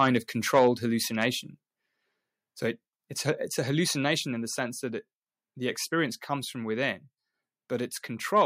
of controlled hallucination. So it, it's a, it's a hallucination in the sense that it, the experience comes from within, but it's controlled